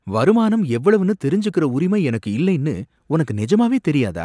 வருமானம் எவ்வளவுனு தெரிஞ்சுக்கிற உரிமை எனக்கு இல்லைன்னு உனக்கு நெஜமாவே தெரியாதா?